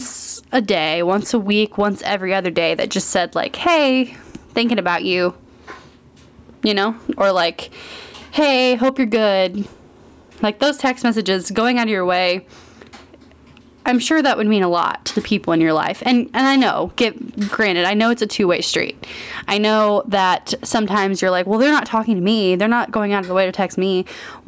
once a day, once a week, once every other day that just said, like, hey, thinking about you, you know, or like, hey, hope you're good. Like those text messages going out of your way. I'm sure that would mean a lot to the people in your life. And and I know, get granted, I know it's a two-way street. I know that sometimes you're like, well, they're not talking to me. They're not going out of the way to text me.